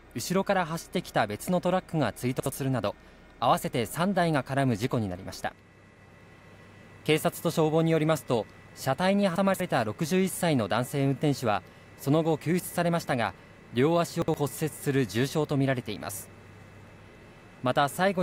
後ろから走ってきた別のトラックが追突するなど合わせて3台が絡む事故になりました警察と消防によりますと車体に挟まれた61歳の男性運転手はその後救出されましたが両足を骨折する重傷とみられていますまた最後